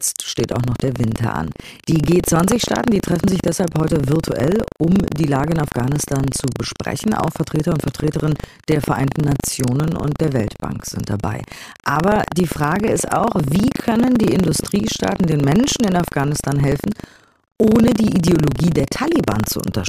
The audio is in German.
jetzt steht auch noch der Winter an. Die G20-Staaten, die treffen sich deshalb heute virtuell, um die Lage in Afghanistan zu besprechen. Auch Vertreter und Vertreterinnen der Vereinten Nationen und der Weltbank sind dabei. Aber die Frage ist auch, wie können die Industriestaaten den Menschen in Afghanistan helfen? ohne die Ideologie der Taliban zu